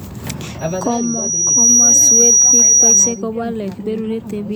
komamasut pek bisiek komakat keporie tapiet